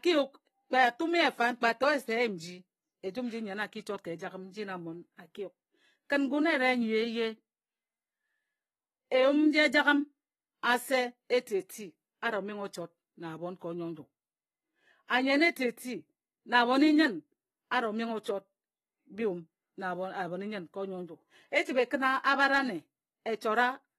ki yuk kpe a tum ye fam kpe a toe ye se a yim nji ejum nnyen nji. Nnyen a ki chot ka ejagham nji na mmon a ki yuk kǝn ngun eyere nyi eye eyum nji ejagham ase eti eti a ro menghe o chot bi yum na abhoninyen ka onyoe nju e chǝbhe e kǝna abhare ane e chora